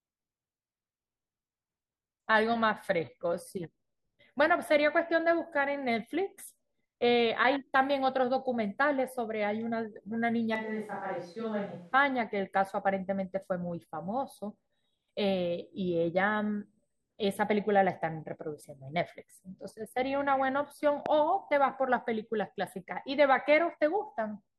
Algo más fresco, sí. Bueno, sería cuestión de buscar en Netflix. Eh, hay también otros documentales sobre, hay una, una niña que desapareció en España, que el caso aparentemente fue muy famoso, eh, y ella, mm, esa película la están reproduciendo en Netflix. Entonces sería una buena opción o te vas por las películas clásicas. ¿Y de vaqueros te gustan?